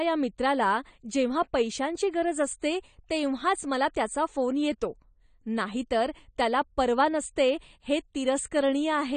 या मित्राला जेव्हा पैशांची गरज असते तेव्हाच मला त्याचा फोन येतो, नाहीतर त्याला पर्वा नसते हे तिरस्करणीय आहे.